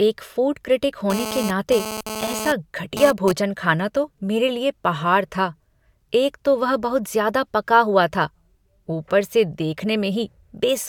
एक food critic होने के नाते ऐसा घटिया भोजन खाना तो मेरे लिए पहाड़ था। एक तो वह बहुत ज़्यादा पका हुआ था, ऊपर से देखने में ही